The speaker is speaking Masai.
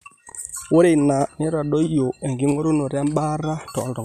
ore ina neitadoyio enking'orunoto ebaata tooltung'anak